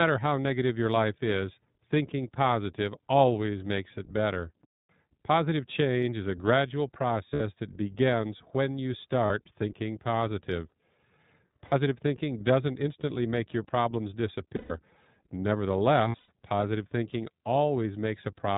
matter how negative your life is, thinking positive always makes it better. Positive change is a gradual process that begins when you start thinking positive. Positive thinking doesn't instantly make your problems disappear. Nevertheless, positive thinking always makes a